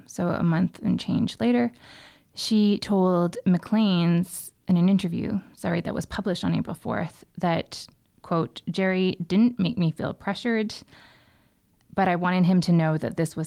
so a month and change later she told maclean's in an interview, sorry, that was published on April 4th, that, quote, Jerry didn't make me feel pressured, but I wanted him to know that this was